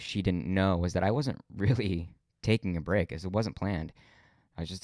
she didn't know was that I wasn't really taking a break, as it wasn't planned. I was just